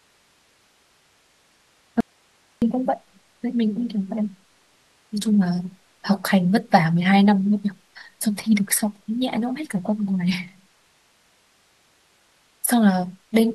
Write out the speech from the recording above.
ừ, mình cũng vậy đấy mình cũng kiểu vậy Nói chung là học hành vất vả 12 năm luôn nhỉ. Xong thi được xong nhẹ nhõm hết cả con người. Xong là đến